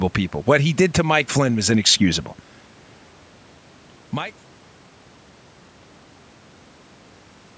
people. What he did to Mike Flynn was inexcusable. Mike Flynn, Trump's national security advisor for